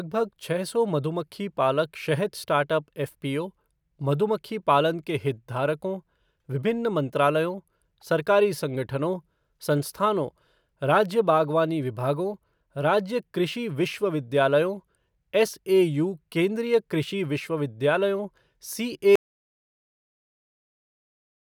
लगभग छः सौ मधुमक्खी पालक शहद स्टार्टअप एफ़पीओ, मधुमक्खी पालन के हितधारकों, विभिन्न मंत्रालयों सरकारी संगठनों संस्थानों, राज्य बागवानी विभागों, राज्य कृषि विश्वविद्यालयों, एसएयू केंद्रीय कृषि विश्वविद्यालयों सीएयू कार्यशाला